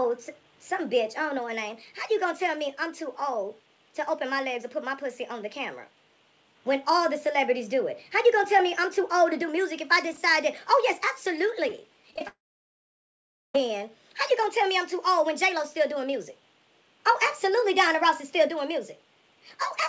To, some bitch, I don't know her name. How you gonna tell me I'm too old to open my legs and put my pussy on the camera? when all the celebrities do it. How you gonna tell me I'm too old to do music if I decide that, oh yes, absolutely. If again, how you gonna tell me I'm too old when J-Lo's still doing music? Oh, absolutely Diana Ross is still doing music. Oh,